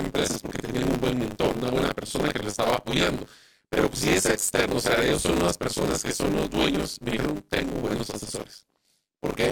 empresa es porque tenían un buen mentor, una buena persona que lo estaba apoyando. Pero pues, si es externo, o sea, ellos son las personas que son los dueños, me dijeron, tengo buenos asesores. ¿Por qué?